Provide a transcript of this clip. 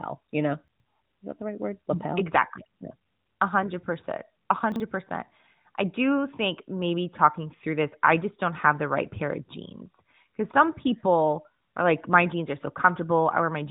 You know, is that the right word? Lapel. Exactly. A hundred percent. A hundred percent. I do think maybe talking through this, I just don't have the right pair of jeans because some people are like, my jeans are so comfortable. I wear my